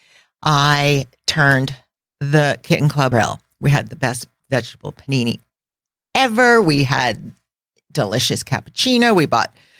I turned the Kitten Club Grill. We had the best vegetable panini ever. We had delicious cappuccino. We bought